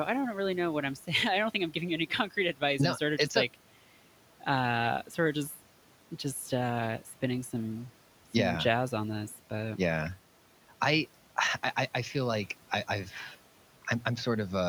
i don't really know what i'm saying i don't think i'm giving you any concrete advice no, i'm sort of just a- like uh, sort of just just uh, spinning some, some yeah. jazz on this but yeah i I, I, feel like I, have I'm, I'm sort of